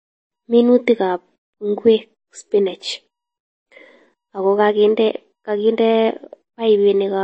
minutikab ingwek sipineg ak ko kokinde paipinik